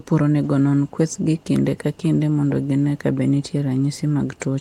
Jopur onego onon kwethgi kinde ka kinde mondo gine kabe nitie ranyisi mag tuoche.